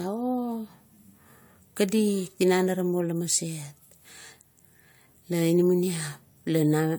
okadit, tinanara muola maset la inamaniap la